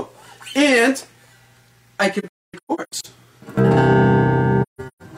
I could play chords.